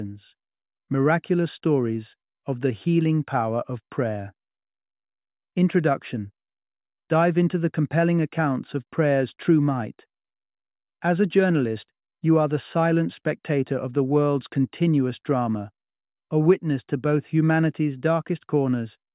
Miraculous stories of the healing power of prayer. Introduction Dive into the compelling accounts of prayer's true might. As a journalist, you are the silent spectator of the world's continuous drama, a witness to both humanity's darkest corners